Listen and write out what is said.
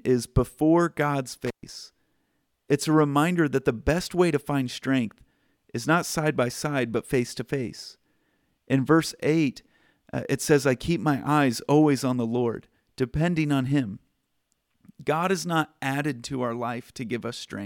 is before God's face. It's a reminder that the best way to find strength is not side by side, but face to face. In verse 8, uh, it says, I keep my eyes always on the Lord, depending on Him. God is not added to our life to give us strength,